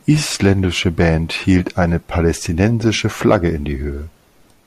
isländische Band hielt eine palästinensische Flagge in die Höhe.